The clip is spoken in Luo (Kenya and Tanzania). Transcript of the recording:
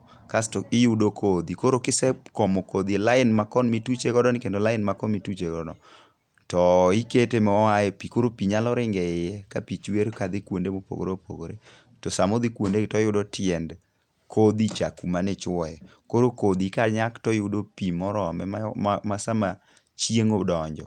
Kaesto iyudo kodhi. Koro kise komo kodhi e line makomituchogoni kendo line makomituchegono. To ikete ma oae pi koro pi nyalo ringeiye ka pi chwer ka dhi kuonde mopogore opogore. To sama odhi kuondegi to oyudo tiende kodhi cha kuma ne ichwoye. Koro kodhi kanyak toyudo pi morome ma sama chieng odonjo